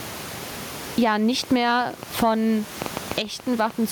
ja nicht mehr von echten Waffen zu